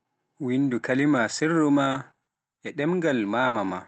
Winde kalima sirru ma e ɗemgal mama ma